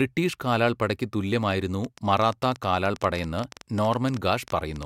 British കാലാൾപ്പടയ്ക്ക് തുല്യമായിരുന്നു മറാത്താ കാലാൾപ്പടയെന്ന് നോർമൻ ഗാഷ് പറയുന്നു.